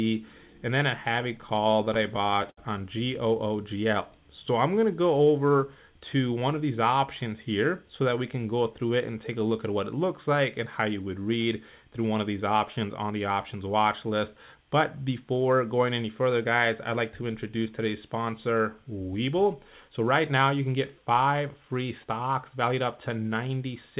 And then I have a call that I bought on GOOGL. So I'm going to go over to one of these options here so that we can go through it and take a look at what it looks like and how you would read through one of these options on the options watch list but before going any further, guys, I'd like to introduce today's sponsor, Webull. So right now you can get five free stocks valued up to